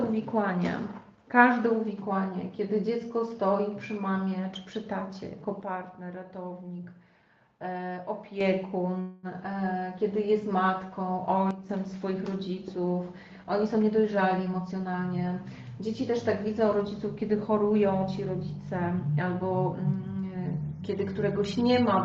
uwikłanie, Każde uwikłanie, kiedy dziecko stoi przy mamie czy przy tacie, jako partner, ratownik, e, opiekun, e, kiedy jest matką, ojcem swoich rodziców, oni są niedojrzali emocjonalnie. Dzieci też tak widzą rodziców, kiedy chorują ci rodzice albo mm, kiedy któregoś nie ma,